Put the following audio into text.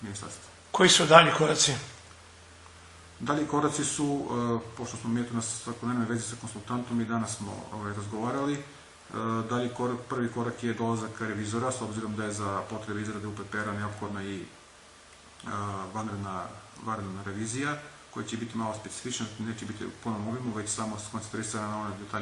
ministarstvo. Koji su dalji koraci? Dalje koraci su, e, pošto smo mi to na svakodnevnoj vezi sa konsultantom i danas smo ovaj, razgovarali, e, dalje korak, prvi korak je dolazak revizora, s obzirom da je za potrebe izrade UPPR-a neophodna i e, vanredna, vanredna revizija, koja će biti malo specifična, neće biti u punom obimu, već samo skoncentrisana na one detalje